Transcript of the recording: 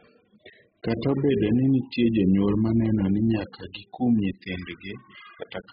kata obedo ni nitie jonyuol maneno ni nyaka gikum nyithind'gi kata